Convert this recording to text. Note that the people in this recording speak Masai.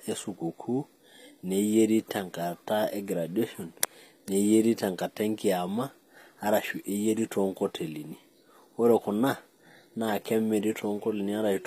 esupukuu, neyieri tenkata e graduation, neyieri tenkata enkiama, arashu eyieri tonkotelini. Ore kuna, na kemiri tonkotelini arashu